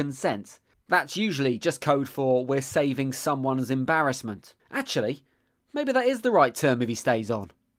consent? That's usually just code for we're saving someone's embarrassment. Actually, maybe that is the right term if he stays on.